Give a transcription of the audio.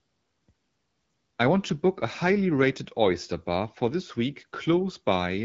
I want to book a highly rated oyster bar for this week close by in